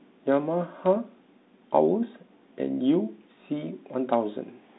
Yamaha Owls and you C one thousand